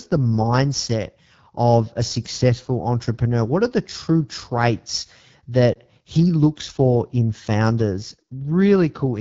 is the mindset of a successful entrepreneur? What are the true traits that he looks for in founders? Really cool